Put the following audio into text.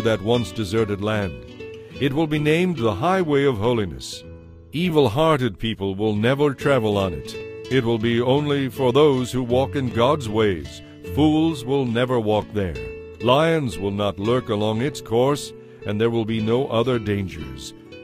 that once deserted land. It will be named the Highway of Holiness. Evil hearted people will never travel on it. It will be only for those who walk in God's ways. Fools will never walk there. Lions will not lurk along its course and there will be no other dangers.